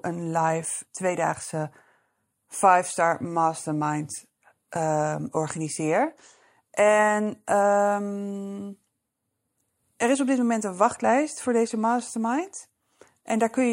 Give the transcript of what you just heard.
een live tweedaagse 5-star mastermind ehm, organiseer. En ehm, er is op dit moment een wachtlijst voor deze mastermind. En daar kun